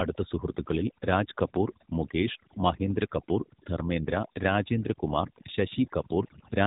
അടുത്ത സുഹൃത്തുക്കളിൽ രാജ് കപൂർ, മുകേഷ്, മഹേന്ദ്ര കപൂർ, ധർമേന്ദ്ര, രാജേന്ദ്ര കുമാർ, ശശി കപൂർ,